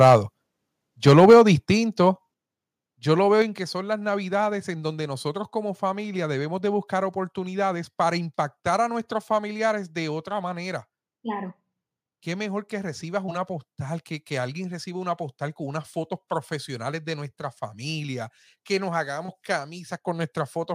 Yo lo veo distinto yo lo veo en que son las navidades en donde nosotros como familia debemos de buscar oportunidades para impactar a nuestros familiares de otra manera. Claro. Qué mejor que recibas una postal, que, que alguien reciba una postal con unas fotos profesionales de nuestra familia, que nos hagamos camisas con nuestras fotos